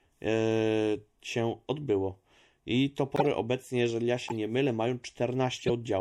się odbyło. I topory obecnie, jeżeli ja się nie mylę, mają 14 oddziałów